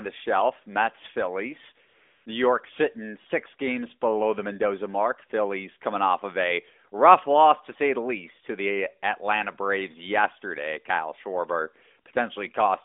the shelf. Mets Phillies. New York sitting six games below the Mendoza mark. Phillies coming off of a rough loss, to say the least, to the Atlanta Braves yesterday. Kyle Schwarber potentially costing